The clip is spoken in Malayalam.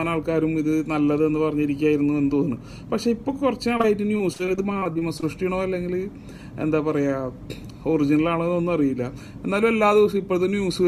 ആൾക്കാരും ഇത് നല്ലതെന്ന് പറഞ്ഞിരിക്കുകയായിരുന്നു എന്ന് തോന്നുന്നു പക്ഷേ ഇപ്പോൾ കുറച്ച് നാളായിട്ട് ന്യൂസ് വരെ ഇത് മാധ്യമ സൃഷ്ടിയാണോ അല്ലെങ്കിൽ എന്താ പറയുക ഒറിജിനൽ ആണോ എന്നൊന്നും അറിയില്ല എന്നാലും എല്ലാ ദിവസവും ഇപ്പോഴത്തെ ന്യൂസ്